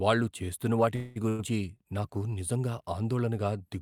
వాళ్ళు చేస్తున్న వాటి గురించి నాకు నిజంగా ఆందోళనగా,